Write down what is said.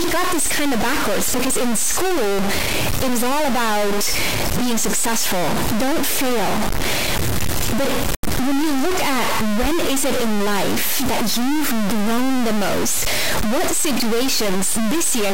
got this kind of backwards because in school, it was all about being successful, don't fail. But when you look at when is it in life that you've grown the most, what situations this year,